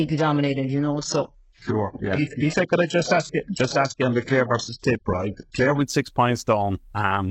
dominated, you know. So Sure. Yeah. He, he said, could I just ask you just ask you on the Clare versus Tip, right? Clare with six points down, um,